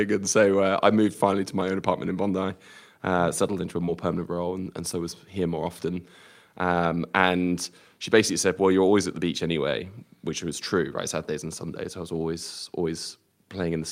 thing. And so uh, I moved finally to my own apartment in Bondi, uh, settled into a more permanent role, and, and so was here more often. Um, and she basically said, "Well, you're always at the beach anyway," which was true, right? Saturdays and Sundays, I was always always playing in the